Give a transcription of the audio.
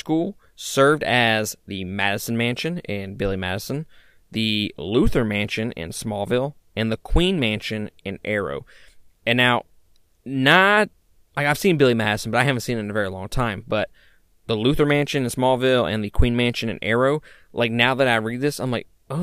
School served as the Madison Mansion in Billy Madison, the Luthor Mansion in Smallville, and the Queen Mansion in Arrow. And now, not like I've seen Billy Madison, but I haven't seen it in a very long time. But the Luthor Mansion in Smallville and the Queen Mansion in Arrow. Like now that I read this, I'm like, oh